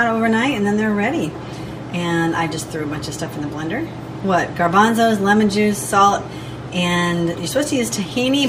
overnight and then they're ready and I just threw a bunch of stuff in the blender what garbanzos lemon juice salt and you're supposed to use tahini